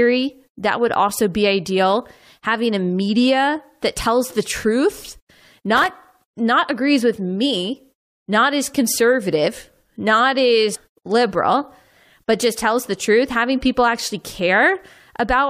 theory. That would also be ideal. Having a media that tells the truth, not not agrees with me, not is conservative, not is liberal, but just tells the truth, having people actually care about